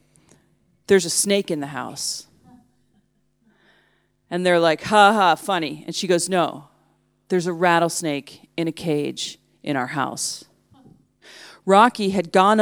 there's a snake in the house. And they're like, Ha ha, funny. And she goes, No, there's a rattlesnake in a cage in our house. Rocky had gone